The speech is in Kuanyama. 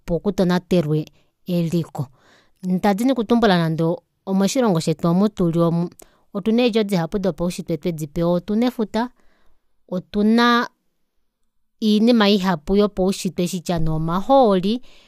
kutonatelwe eliko. Ndadini okutumbula nande omoshilongo shetu omu tuli omu otuna eedjo dopaushitwe dihapu twedipewa otuna efuta otuna iinima ihapu yopaushitwe shitya nee omahooli